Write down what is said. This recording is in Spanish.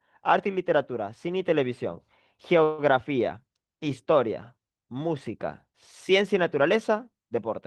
Arte y literatura, cine y televisión, geografía, historia, música, ciencia y naturaleza, deporte.